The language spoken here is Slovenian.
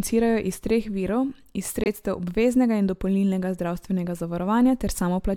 financirajo iz treh virov, iz sredstev obveznega in dopolnilnega zdravstvenega zavarovanja ter